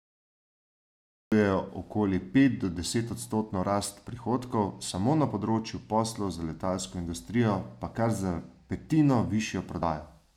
načrtujejo okoli pet do desetodstotno rast prihodkov, samo na področju poslov za letalsko industrijo pa kar za petino višjo prodajo.